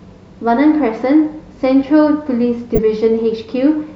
Vanda Crescent Central Police Division H Q